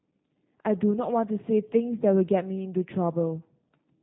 I do not want to say things that will get me into trouble